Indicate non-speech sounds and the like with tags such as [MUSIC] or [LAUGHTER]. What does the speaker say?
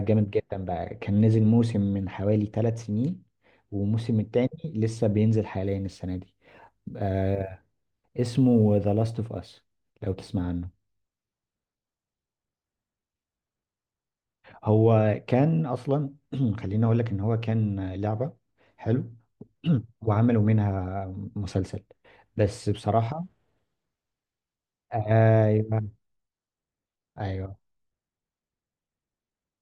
جامد جدا بقى كان نزل موسم من حوالي ثلاث سنين والموسم التاني لسه بينزل حاليا السنة دي آه اسمه The Last of Us لو تسمع عنه هو كان اصلا [CLEARS THROAT] خليني اقول لك ان هو كان لعبه حلو [CLEARS THROAT] وعملوا منها مسلسل بس بصراحه ايوه ايوه